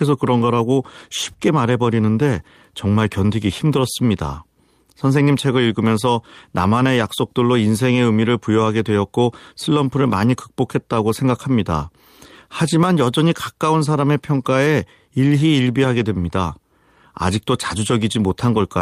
그런 거라고 쉽게 말해버리는데 정말 견디기 힘들었습니다. 선생님 책을 읽으면서 나만의 약속들로 인생의 의미를 부여하게 되었고 슬럼프를 많이 극복했다고 생각합니다. 하지만 여전히 가까운 사람의 평가에 일희일비하게 됩니다. 아직도 자주적이지 못한 걸까요?